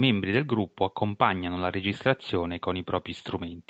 membri del gruppo accompagnano la registrazione con i propri strumenti.